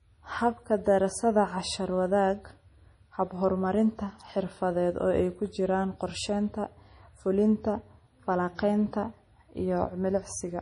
Habka daraasadda cashar-wadaaga (hab horumarinta xirfadeed oo ay ku jiraan qorshaynta, fulinta, falanqaynta, iyo milicsiga).